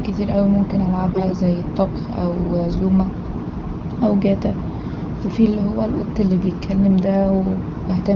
كتير أوي ممكن ألعبها زي الطبخ أو زوما أو جاتا وفيه اللي هو القط اللي بيتكلم ده وبهتم